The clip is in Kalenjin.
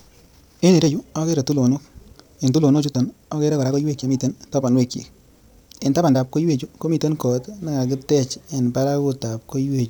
En ireyuu okere tulonok, en tulonok chutok okere koraa koiwek chemiten toponwek chik, en tapandap koiwek chuu komiten kot nekakitech en parakut tab koiwek